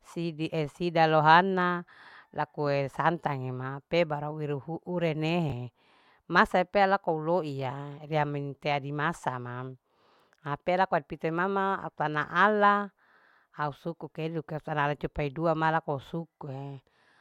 Sida e sida lohana lakue santange ma pea baru au iruhuku ne he masa pea laku au loiya ria men te adi masa mam ha pea laku adipito mama au tana ala. au suku keduke ria cupai dua mama laku suku e